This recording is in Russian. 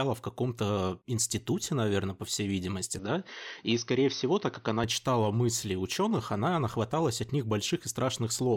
в каком-то институте, наверное, по всей видимости, да, и, скорее всего, так как она читала мысли ученых, она нахваталась от них больших и страшных слов.